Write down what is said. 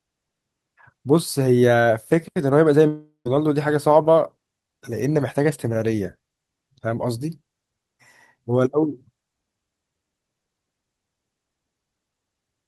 بص هي فكره ان هو يبقى زي ورونالدو دي حاجه صعبه لان محتاجه استمراريه فاهم قصدي هو لو